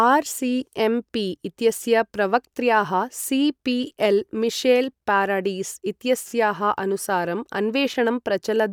RCMP. इत्यस्य प्रवक्त्र्याः CPL. Michelle Paradis इत्यस्याः अनुसारं अन्वेषणं प्रचलद्